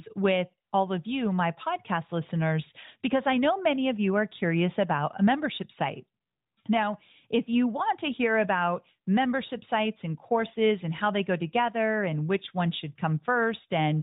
with all of you, my podcast listeners, because I know many of you are curious about a membership site. Now, if you want to hear about membership sites and courses and how they go together and which one should come first and